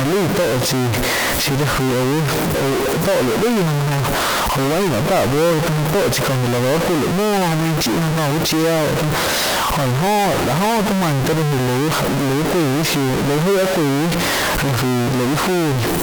laig tpoh chai-chai refri auh tó laig baih oh auh báh ain naum táh buoh wi taum oh tóh chai congelador ku la mhuo main chi oh kó uh chiá oh jo la oh áh oh to main refri lau kuaih gi shiu aig áh cuaih refri íh fu.